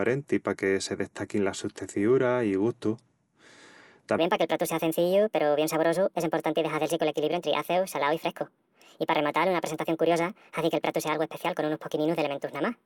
aparenti paque se destaquin las sus teciúras i gustus. Tamién, paque el pratu sea cenzillu peru bien saborosu, es emportanti de hazel-si col equilibru entri azeu, salau i frescu. I pa arrematal, una presentación curiosa hazi qu'el pratu sea algu especial con unus poquininus d'elementus namás.